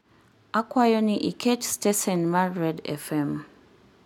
akwayoni iket stesen mar red f.m.